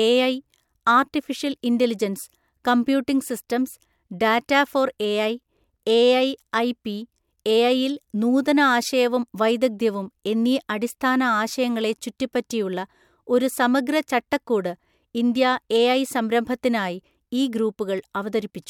AI, artificial intelligence computing systems, data for AI, AI IP, എഐയിൽ നൂതന ആശയവും വൈദഗ്ധ്യവും എന്നീ അടിസ്ഥാന ആശയങ്ങളെ ചുറ്റിപ്പറ്റിയുള്ള ഒരു സമഗ്ര ചട്ടക്കൂട് ഇന്ത്യാഎഐ സംരംഭത്തിനായി ഈ ഗ്രൂപ്പുകൾ അവതരിപ്പിച്ചു.